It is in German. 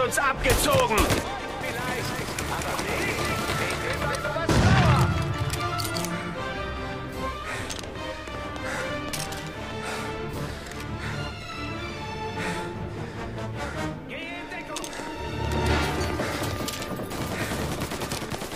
uns abgezogen!